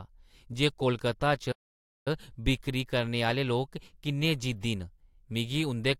जे कोलकाता च बिक्करी करने आह्‌ले लोक किन्ने जिद्दी न। मिगी उंʼदे